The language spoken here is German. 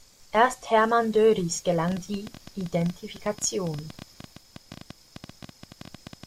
Erst Hermann Dörries gelang die Identifikation.